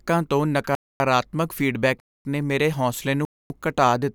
ਤੋਂ ਨਕਾਰਾਤਮਕ ਫੀਡਬੈਕ ਨੇ ਮੇਰੇ ਹੌਸਲੇ ਨੂੰ ਘਟਾ ਦਿੱਤਾ